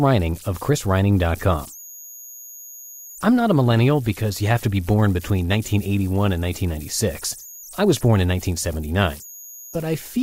Reining of chrisreining.com. I'm not a millennial because you have to be born between 1981 and 1996. I was born in 1979. But I feel